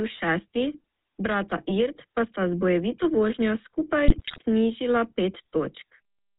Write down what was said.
šesti, brata Irt pa sta z bojevito vožnjo skupaj vknjižila pet točk.